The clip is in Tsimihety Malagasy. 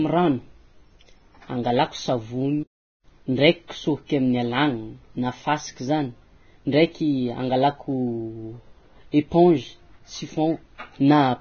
amy rano angalako savogny, ndraiky kisôhiky amin'ny alagnagna na fasiky zany, ndraiky angalako éponge chiffon na